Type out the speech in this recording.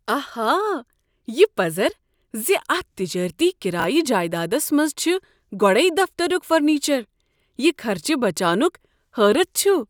آہا! یہ پزر ز اتھ تجٲرتی کرایہ جایدادس منٛز چھ گۄڈے دفترُک فرنیچر، یہِ خرچہِ بچانُك حٲرتھ چھُ۔